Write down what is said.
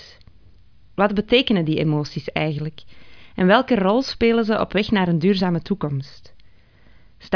Wat betekenen die emoties eigenlijk? En welke rol spelen ze op weg naar een duurzame toekomst? Staan